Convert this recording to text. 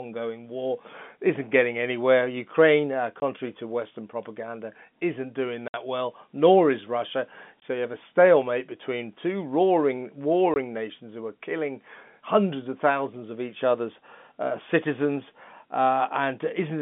ongoing war, isn't getting anywhere. Ukraine, uh, contrary to Western propaganda, isn't doing that well, nor is Russia. So you have a stalemate between two roaring, warring nations who are killing hundreds of thousands of each other's uh, citizens. Uh, and isn't